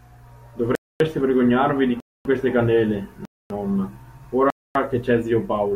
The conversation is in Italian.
Dovreste vergognarvi di queste candele, nonna, ora che c'è zio Paolo.